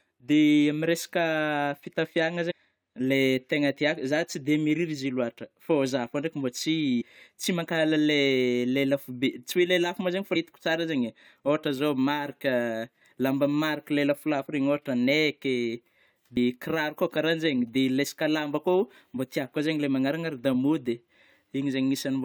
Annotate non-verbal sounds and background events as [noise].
De [hesitation] Amin'ny resaka fitafiagna lay tena tiako, zaho tsy dia miriry izy io lôatra. Fô zaho fô ndraiky tsy tsy mankahala le lafo be, tsy oe le lafo moa zany fa lay itako tsara moa zegny e, ôhatry zao marika, lamba marika le lafolafo reny, ôhatry nike kiraro kôa karanjeny, de resaka lamba koa mbô tiako zeigny le magnaragnarada-môdy e, igny zany no anisany mbô